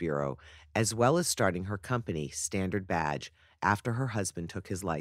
Bureau, as well as starting her company, Standard Badge, after her husband took his life